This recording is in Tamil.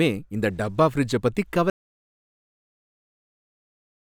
இந்த டப்பா ஃபிரிட்ஜ பத்தி கவலை போகுது!